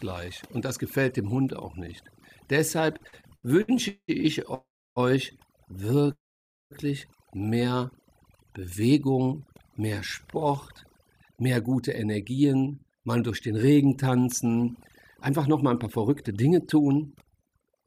Ausgleich und das gefällt dem Hund auch nicht. Deshalb wünsche ich euch wirklich mehr Bewegung, mehr Sport, mehr gute Energien, mal durch den Regen tanzen, einfach noch mal ein paar verrückte Dinge tun